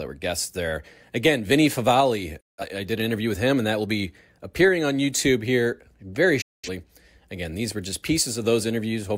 that were guests there. Again, Vinny Favale, I did an interview with him, and that will be appearing on YouTube here very shortly. Again, these were just pieces of those interviews.